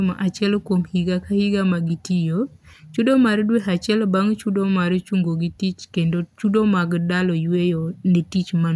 juma achiel kuom higa ka higa ma gitiyo, chudo mar dwe acheil bang' chudo mar chungogi tich kendo chudo mag dalo yweyo ne tich